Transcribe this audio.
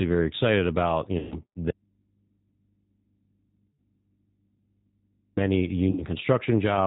very excited about you know their many union construction jobs